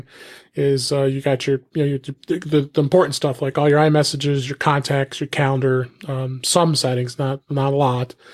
is uh, you got your you know your, the, the, important stuff like all your iMessages, your contacts, your calendar, um, some settings, not not a lot.